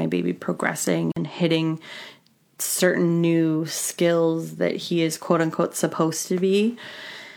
baby progressing and hitting certain new skills that he is quote unquote supposed to be.